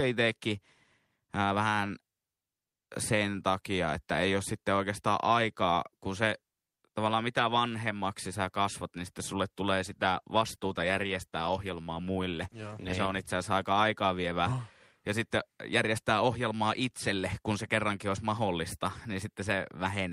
kuin itsekin ää, vähän sen takia, että ei ole sitten oikeastaan aikaa, kun se tavallaan mitä vanhemmaksi sä kasvat, niin sitten sulle tulee sitä vastuuta järjestää ohjelmaa muille. Ja niin. se on itse asiassa aika aikaa vievää. Oh. Ja sitten järjestää ohjelmaa itselle, kun se kerrankin olisi mahdollista, niin sitten se vähenee,